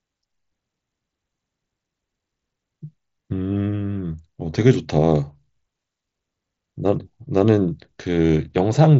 음, 어, 되게 좋다. 난, 나는 그 영상